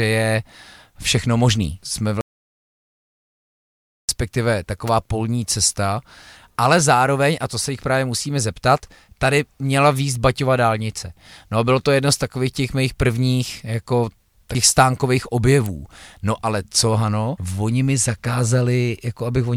je všechno možný. Jsme vlastně respektive taková polní cesta, ale zároveň, a to se jich právě musíme zeptat, tady měla výst Baťova dálnice. No a bylo to jedno z takových těch mých prvních jako takových těch stánkových objevů. No ale co, Hano, oni mi zakázali, jako abych o